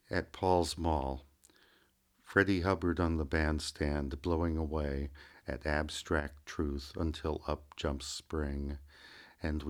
at Paul's Mall, Freddie Hubbard on the bandstand blowing away at abstract truth until up jumps spring, and we